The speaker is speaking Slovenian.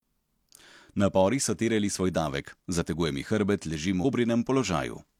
Napori so terjali svoj davek: 'Zateguje mi hrbet, ležim kobrinem položaju.